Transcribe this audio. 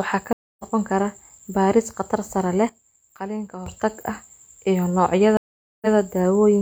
waxaa ka noqon kara baaris khatar sare leh, qalliin ka hortag ah iyo noocyada daawooyinka